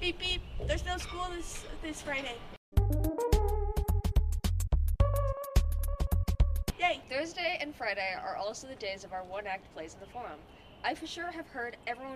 beep beep. There's no school this this Friday. Yay! Thursday and Friday are also the days of our one act plays in the forum. I for sure have heard everyone